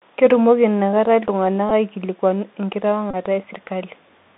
Ketumoki nakata iltung'ana aikilikuanu enkitawang'ata te sirkali